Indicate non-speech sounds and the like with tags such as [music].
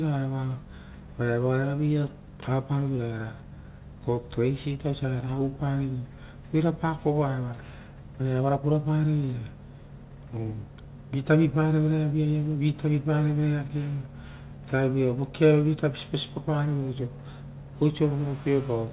viraga eva, oaia evaravi ia avaparoveira era kokotuto. Eisita osia ra upariveira, roirapa kovoa era, oia erara purapareveira, vi taviparevere avia iava [noise] vi taviparevere eake iava, ovutarovu iava vokia iava tapo vi siposipo parevere oisio, osio